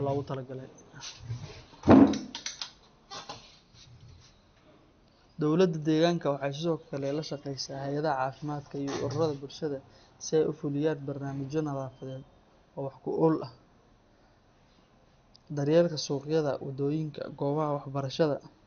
loogu talagalay. Dowladda deegaanka waxay sidoo kale la shaqaysaa hay’adaha caafimaadka iyo ururada bulshada si ay u fuliyaan barnaamijyo nadaafadeed oo wax ku ool ah. Daryeelka suuqyada, wadooyinka, goobaha waxbarashada